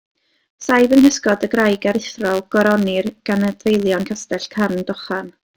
Saif yng nghysgod y graig aruthrol goronir gan adfeilion castell Carn Dochan.